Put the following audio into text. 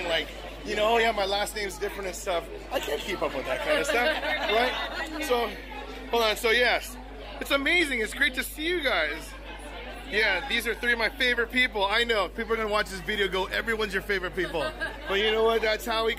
like, you know, oh yeah, my last name's different and stuff. I can't keep up with that kind of stuff, right? So, hold on. So yes, it's amazing. It's great to see you guys. Yeah, these are three of my favorite people. I know. People are going to watch this video go, everyone's your favorite people. but you know what? That's how we